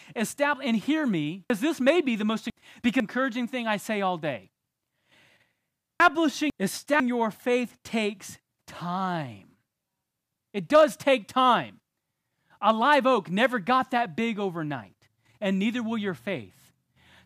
Establish, and hear me, because this may be the most encouraging thing I say all day. Establishing your faith takes time. It does take time. A live oak never got that big overnight, and neither will your faith.